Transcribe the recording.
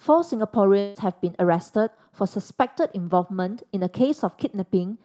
four Singaporeans have been arrested for suspected involvement in a case of kidnapping